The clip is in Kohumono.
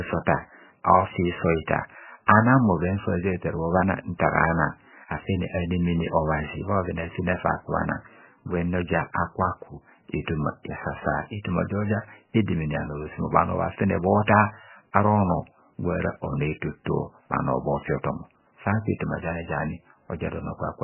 otar a'ofi hiso hifar anan bhoven fa ze atar aro bho bhana nta rana afene anemene obhazi bha bhoven afenana fa kubho ana gwenne oja akana efoma esasa, joroja edemene bhanor gwara onor efoto bhanor bho fu otom saku efoma jani jani oja ara onor geo